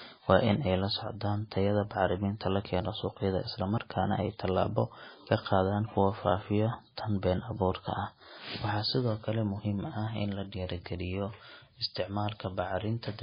bwa in ay laoscdan tayada macaraminta lageenoh suqyada islamarkana tilabo kaqathan oo fafiyah taan been abuurka waxasithokali muhim aah ini la kaliyoh isticmalka decika